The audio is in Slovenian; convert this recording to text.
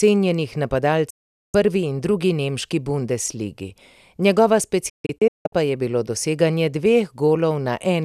cenjenih napadalcev prvi in drugi nemški bundesligi, njegova specialiteta pa je bilo doseganje dveh golov na